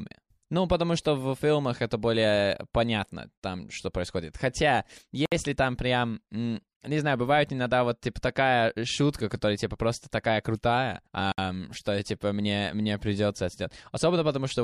Ну, потому что в фильмах это более понятно, там, что происходит. Хотя, если там прям не знаю, бывает иногда вот, типа, такая шутка, которая, типа, просто такая крутая, эм, что, типа, мне, мне придется это сделать. Особенно потому, что,